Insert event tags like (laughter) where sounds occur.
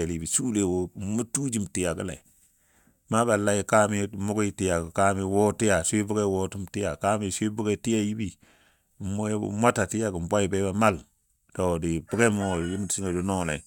feli bə sule wo mou tu jim tiyagole. Na ba lai kami mʊgɨ tiyagole kami wɔ tiya swɨ bʊge wɔtəm tiya kami swɨ bʊge tiya yibi (unintelligible) mwata tiyago n bwai be ba mal, to diɨ bʊge wo yɨm (noise) təgo bə nɔɔle